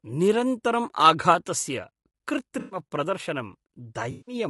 निरन्तरं आघातस्य कृत्रिमप्रदर्शनं दयनीयम्